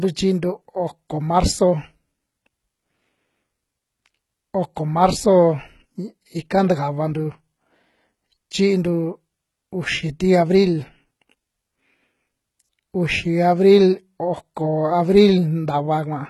chiintu oko marzo, oko marzo i- ika nta kavantu chiintu uxi ti abril, uxi abril, oko abril ntava kuaa.